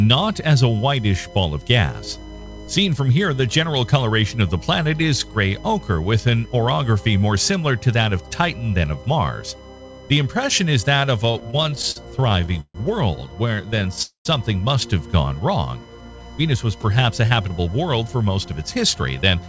not as a whitish ball of gas. Seen from here, the general coloration of the planet is gray ochre with an orography more similar to that of Titan than of Mars. The impression is that of a once thriving world, where then something must have gone wrong. Venus was perhaps a habitable world for most of its history, then